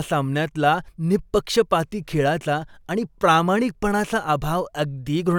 सामन्यातला निप्पक्षपाती खेळाचा आणि प्रामाणिकपणाचा अभाव अगदी